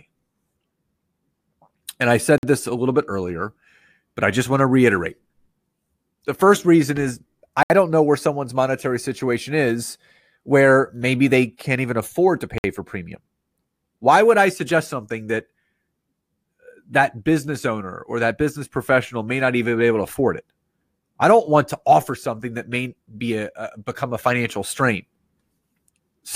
And I said this a little bit earlier, but I just want to reiterate. The first reason is I don't know where someone's monetary situation is where maybe they can't even afford to pay for premium. Why would I suggest something that uh, that business owner or that business professional may not even be able to afford it? I don't want to offer something that may be a, a, become a financial strain.